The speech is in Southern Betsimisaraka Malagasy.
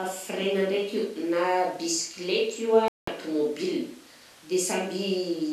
frein-gna ndraika io na bisikileta io a tômôbila dia samby